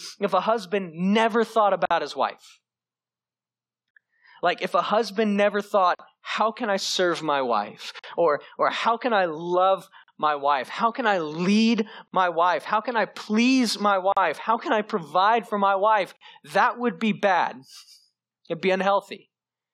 if a husband never thought about his wife. Like if a husband never thought, how can I serve my wife? Or, or how can I love my wife? How can I lead my wife? How can I please my wife? How can I provide for my wife? That would be bad. It'd be unhealthy.